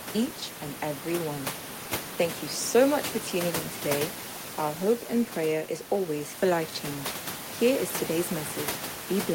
each and every one. Thank you so much for tuning in today. Our hope and prayer is always for life change. Here is today's message. Be